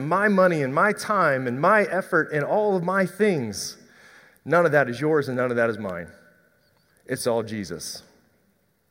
and my money, and my time, and my effort, and all of my things. None of that is yours and none of that is mine. It's all Jesus.